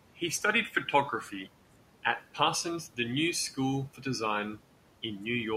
He studied photography at Parsons The New School for Design in New York